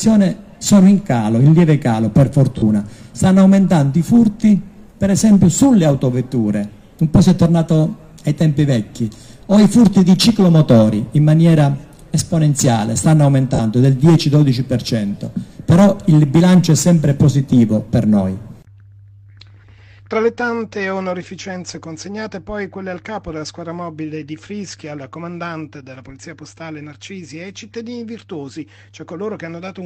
sono in calo, in lieve calo, per fortuna. Stanno aumentando i furti, per esempio, sulle autovetture. Un po' si è tornato ai tempi vecchi. O i furti di ciclomotori, in maniera esponenziale, stanno aumentando del 10-12%. Però il bilancio è sempre positivo per noi. Tra le tante onorificenze consegnate poi quelle al capo della squadra mobile di Frischi, alla comandante della Polizia Postale Narcisi e ai cittadini virtuosi, cioè coloro che hanno dato un